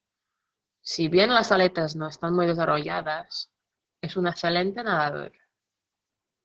Si bien las aletas no están muy desarrolladas, es un excelente nadador.